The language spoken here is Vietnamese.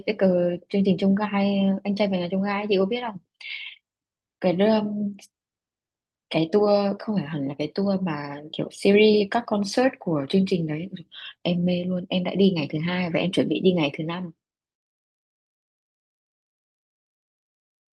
Picker chương trình Chông Gai Anh trai về nhà Chông Gai chị có biết không Cái đưa- cái tour không phải hẳn là cái tour mà kiểu series các concert của chương trình đấy Em mê luôn em đã đi ngày thứ hai và em chuẩn bị đi ngày thứ năm